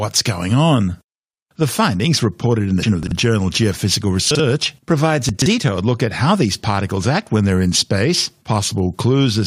what's going on. The findings, reported in a of the journal Geophysical Research, provides a detailed look at how these particles act when they're in space, possible clues